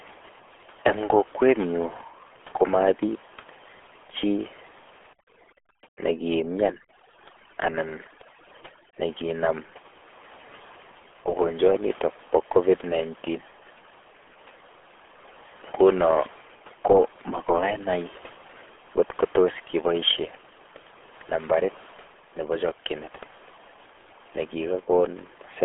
Eng kokwenyu ko mabit chi nekiimian anan nekinam ugonjwanitok po Covid-19. Nguno ko makoanai nkot ko tos kiboishe nambarit nepo chokchinet nekikakon